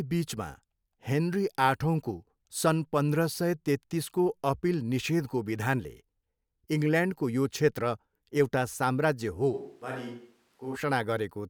बिचमा, हेनरी आठौँको सन् पन्ध्र सय तेत्तिसको अपिल निषेधको विधानले 'इङ्ल्यान्डको यो क्षेत्र एउटा साम्राज्य हो' भनी घोषणा गरेको